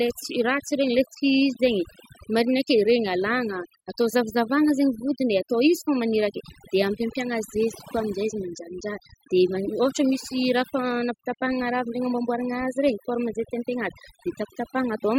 le tsy ratsy regny, le tsy izy zaigny e, marigny ake, regny alàgnà, atô zav-zavàgna zaigny vodiny e, atô izy fô maniry ake. De ampià-mpiàgna zaiziky koà aminje izy manjarinjary. De mani-ôhatra misy raha fàgnapitapahagna ravigna ndregny amboàmboàrigna azy regny, forme zay tiàn-tegna azy. De tapitapahagna atô